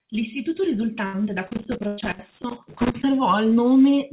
L'istituto risultante da questo processo conservò il nome